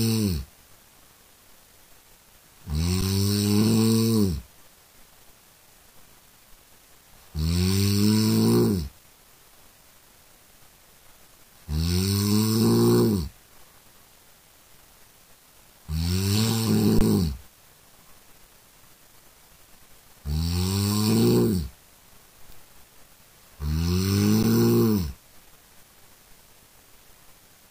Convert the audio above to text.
Mm-hmm.